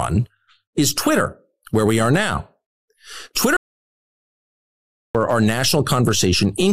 one, is Twitter, where we are now. Twitter where our national conversation